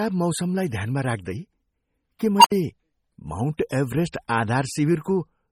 मौसमलाई ध्यानमा राख्दै, के मैले माउन्ट एभरेस्ट आधार शिविरको